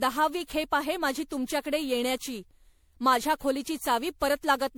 दहावी खेप आहे माझी तुमच्याकडे येण्याची. माझ्या खोलीची चावी परत लागत